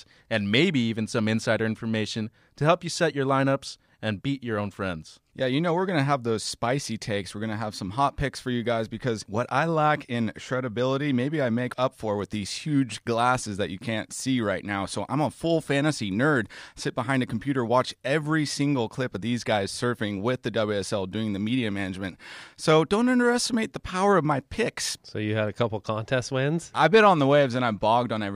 and maybe even some insider information to help you set your lineups and beat your own friends. Yeah, you know, we're going to have those spicy takes. We're going to have some hot picks for you guys because what I lack in shredability, maybe I make up for with these huge glasses that you can't see right now. So I'm a full fantasy nerd. Sit behind a computer, watch every single clip of these guys surfing with the WSL doing the media management. So don't underestimate the power of my picks. So you had a couple contest wins? I been on the waves and I bogged on every